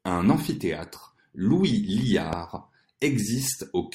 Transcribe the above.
Un amphithéâtre Louis Liard existe au cœur